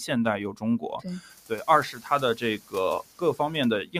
现代又中国，对；二是它的这个各方面的硬